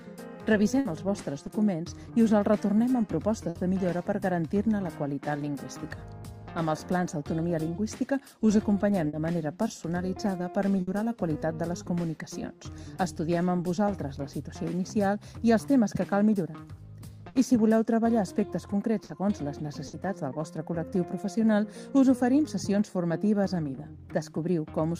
Revisem els vostres documents i us els retornem amb propostes de millora per garantir-ne la qualitat lingüística. Amb els plans d'autonomia lingüística us acompanyem de manera personalitzada per millorar la qualitat de les comunicacions. Estudiem amb vosaltres la situació inicial i els temes que cal millorar i si voleu treballar aspectes concrets segons les necessitats del vostre col·lectiu professional, us oferim sessions formatives a mida. Descobriu com